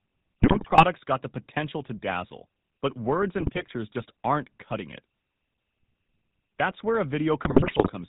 your product's got the potential to dazzle, but words and pictures just aren't cutting it. That's where a video commercial comes